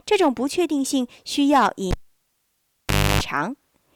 这种不确定性需要以偿，